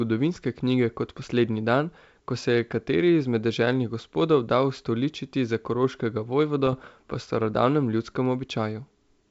zgodovinske knjige kot poslednji dan, ko se je kateri izmed deželnih gospodov dal ustoličiti za koroškega vojvodo po starodavnem ljudskem običaju.